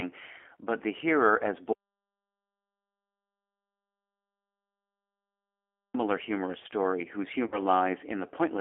but the hearer as boring similar humorous story whose humor lies in the